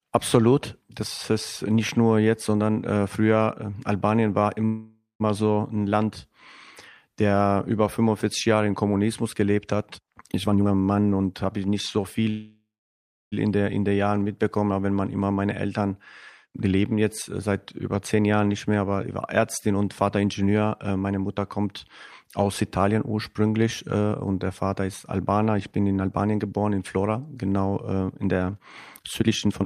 Absolut. Das ist nicht nur jetzt, sondern äh, früher äh, Albanien war immer so ein Land, der über 45 Jahre im Kommunismus gelebt hat. Ich war ein junger Mann und habe nicht so viel in den in der Jahren mitbekommen, aber wenn man immer meine Eltern wir leben jetzt äh, seit über zehn Jahren nicht mehr, aber ich war Ärztin und Vater Ingenieur. Äh, meine Mutter kommt aus Italien ursprünglich äh, und der Vater ist Albaner. Ich bin in Albanien geboren, in Flora, genau in der südlichen von